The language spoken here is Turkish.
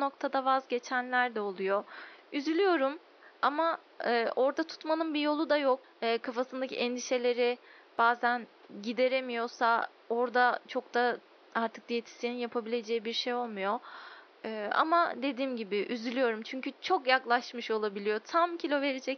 noktada vazgeçenler de oluyor. Üzülüyorum ama e, orada tutmanın bir yolu da yok. E, kafasındaki endişeleri bazen gideremiyorsa orada çok da artık diyetisyenin yapabileceği bir şey olmuyor. Ee, ama dediğim gibi üzülüyorum çünkü çok yaklaşmış olabiliyor tam kilo verecekken.